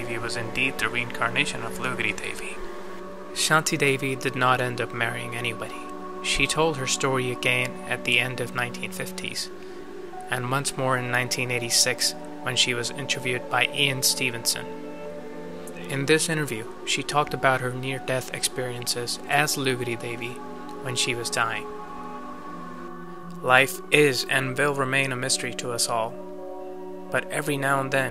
Devi was indeed the reincarnation of Lugri Devi. Shanti Devi did not end up marrying anybody. She told her story again at the end of 1950s, and once more in 1986 when she was interviewed by Ian Stevenson, in this interview, she talked about her near death experiences as Lugri Devi when she was dying. Life is and will remain a mystery to us all, but every now and then